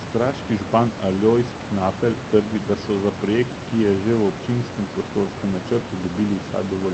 Straški župan Alojz Knafelj trdi, da so za projekt, ki je že v občinskem prostorskem načrtu, dobili vsa